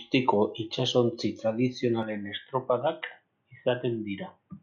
guztiko itsasontzi tradizionalen estropadak izaten dira.